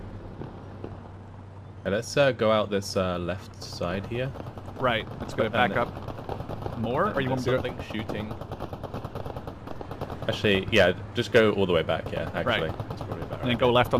let's uh, go out this uh, left side here. Right. Let's go back up. More? Or you want to Something shooting. Actually, yeah. Just go all the way back. Yeah. Actually. Right. That's probably better. And then go left on